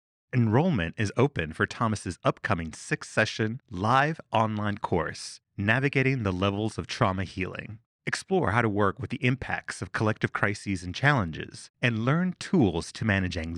Enrollment is open for Thomas's upcoming six session live online course, Navigating the Levels of Trauma Healing. Explore how to work with the impacts of collective crises and challenges, and learn tools to manage